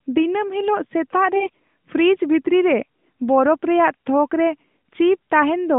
ᱫᱤᱱᱟᱹᱢ ᱦᱤᱞᱳᱜ ᱥᱮᱛᱟᱜ ᱨᱮ ᱯᱷᱨᱤᱡᱽ ᱵᱷᱤᱛᱨᱤ ᱨᱮ ᱵᱚᱨᱚᱯᱷ ᱨᱮᱭᱟᱜ ᱛᱷᱚᱠᱨᱮ ᱪᱤᱯ ᱛᱟᱦᱮᱱ ᱫᱚ